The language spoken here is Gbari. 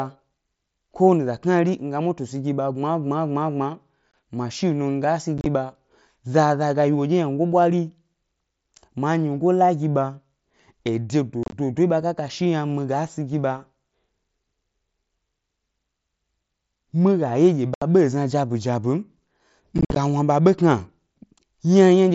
kowani za knari mi ga moto si gi ɓa gbma gbma gbma gbma, mashi nu mi ga si gi ɓa, zaz ga yi woɗye ynangoyi ɓwari yi, ma nyigo la gi ɓa, ede dododo edye ɓa ga shi yna mi ga si gi ɓa, mi ga ye gi ɓaɓe e zna jaɓi-jaɓi m, mi ga wna ɓa ʻɓe kna, ynayna